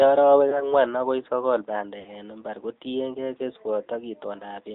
orowek angwan akoi sokol bandek en mbar kotiengei keswot ak itondab